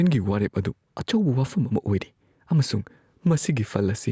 ꯋꯥꯔꯦꯞ ꯑꯗꯨ ꯑꯆꯧꯕ ꯋꯥꯐꯝ ꯑꯃ ꯑꯣꯏꯔꯤ ꯑꯃꯁꯨꯡ ꯃꯁꯤꯒꯤ ꯐꯜ ꯑꯁꯤ